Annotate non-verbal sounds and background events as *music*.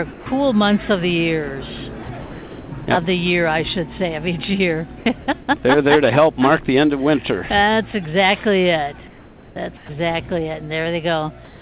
cool months of the years. Yep. Of the year, I should say, of each year. *laughs* they're there to help mark the end of winter. That's exactly it. That's exactly it. And there they go.